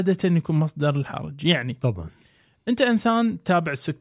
يكون مصدر الحرج يعني طبعا انت انسان تابع السكر